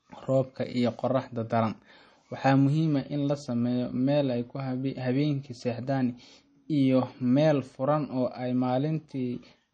roobka iyo qorraxda daran. Waxaa muhiim ah in la sameeyo meel ay habeenkii seexdaan, iyo meel furan ay maalintii